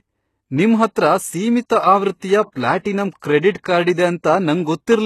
ನಿಮ್ಹತ್ರ ಸೀಮಿತ ಆವೃತ್ತಿಯ ಪ್ಲಾಟಿನಂ ಕ್ರೆಡಿಟ್ ಕಾರ್ಡ್ ಇದೆ ಅಂತ ನಂಗೊತ್ತಿರ್ಲಿಲ್ಲ.